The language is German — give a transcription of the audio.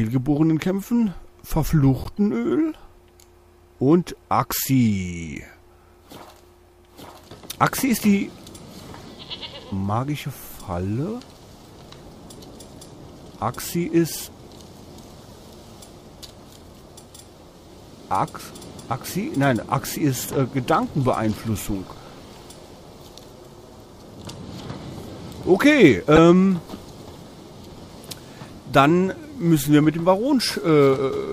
Fehlgeborenen kämpfen. Verfluchten Öl. Und Axi. Axi ist die magische Falle. Axi ist... Ax, Axi? Nein, Axi ist äh, Gedankenbeeinflussung. Okay, ähm... Dann müssen wir mit dem Baron äh, äh,